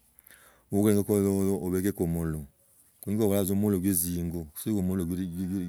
Obukula engokho yoyo obeko khumula tzi khukolanga tza mula gwe tzingo, siguli gwe